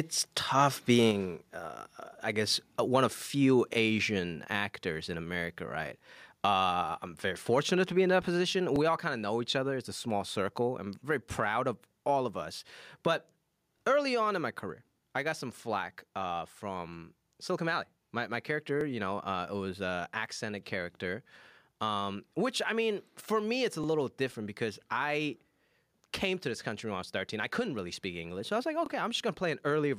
it's tough being, uh, I guess, uh, one of few Asian actors in America, right? Uh, I'm very fortunate to be in that position. We all kind of know each other. It's a small circle. I'm very proud of all of us. But early on in my career, I got some flack uh, from Silicon Valley. My, my character, you know, uh, it was an accented character. Um, which I mean, for me, it's a little different because I came to this country when I was 13. I couldn't really speak English. So I was like, okay, I'm just going to play an earlier